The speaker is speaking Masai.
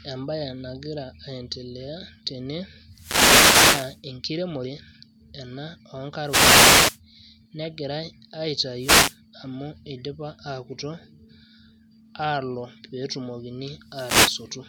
ebae nagira aentelea tene naa engiremore ena oongaroti negirai aitau amu idipa aakuto, aalo pee etumokini aatasotu.